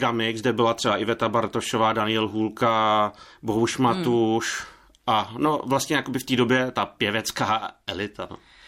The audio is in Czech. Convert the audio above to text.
Megamix, kde byla třeba Iveta Bartošová, Daniel Hulka, Bohuš hmm. Matuš hmm. a no vlastně jakoby v té době ta pěvecká elita. No.